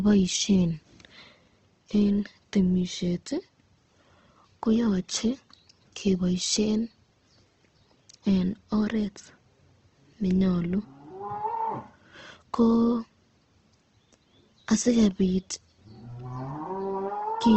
kiboisien en temisiet koyoche keboisien en oret nenyolu. Ko asikobit